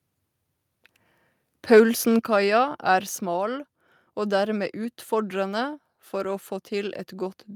Paulsenkaia er smal og dermed utfordrende for å få til et godt